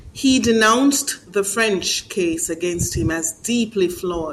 He denounced the French case against him as deeply flawed.